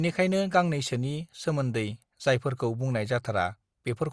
बेनिखायनो गांनैसोनि सोमोन्दै जायफोरखौ बुंनाय जाथारा बेफोरखौल